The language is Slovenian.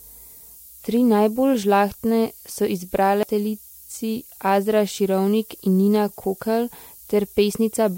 Tri najbolj žlahtne so izbrale pisateljici Azra Širovnik in Nina Kokelj ter pesnica